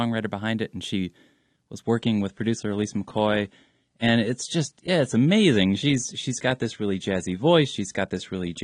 songwriter behind it, and she was working with producer Elise McCoy and it's just yeah it's amazing she's she's got this really jazzy voice she's got this really